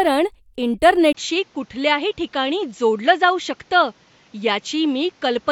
इंटरनेटशी कुठल्याही ठिकाणी जोडलं जाऊ शकतं याची मी कल्पनाही